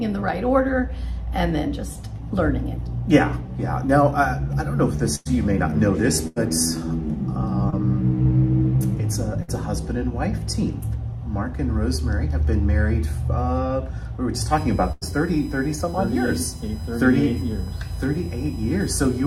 in the right order, and then just learning it. Yeah, yeah. Now, I, I don't know if this, you may not know this, but um, it's, a, it's a husband and wife team. Mark and Rosemary have been married, uh, we were just talking about this, 30, 30 some odd years. 38 30, years. 38 years. So you're